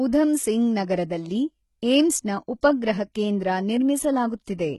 ಉಧಮ್ ಸಿಂಗ್ ನಗರದಲ್ಲಿ ಏಮ್ಸ್ನ ಉಪಗ್ರಹ ಕೇಂದ್ರ ನಿರ್ಮಿಸಲಾಗುತ್ತಿದೆ.